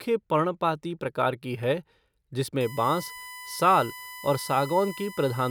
पर्णपाती प्रकार की है जिसमें बांस, साल और सागौन की प्रधानता